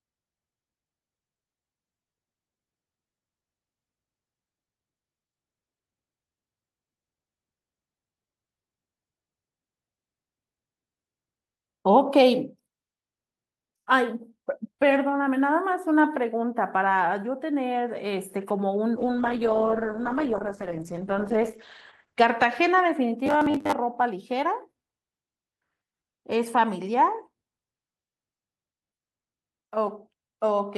Ok. Ay, p- perdóname, nada más una pregunta para yo tener este como un, un mayor, una mayor referencia. Entonces, Cartagena definitivamente ropa ligera, es familiar. O- ok,